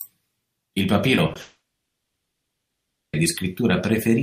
Il papiro di scrittura preferito